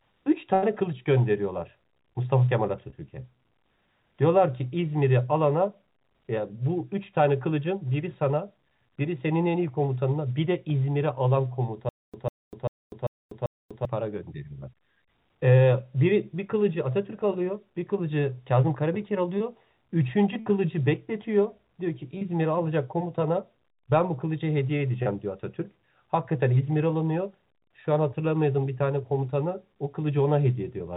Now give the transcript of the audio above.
Üç tane kılıç gönderiyorlar Mustafa Kemal Atatürk'e. Diyorlar ki İzmir'i alana ya bu üç tane kılıcın biri sana, biri senin en iyi komutanına, bir de İzmir'i alan komutanına para gönderiyorlar. Ee, bir, bir kılıcı Atatürk alıyor, bir kılıcı Kazım Karabekir alıyor. Üçüncü kılıcı bekletiyor. Diyor ki İzmir'i alacak komutana ben bu kılıcı hediye edeceğim diyor Atatürk. Hakikaten İzmir alınıyor. Şu an hatırlamadığım bir tane komutana o kılıcı ona hediye ediyorlar